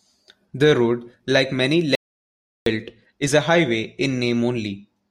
The road, like many Len built, is a "highway" in name only.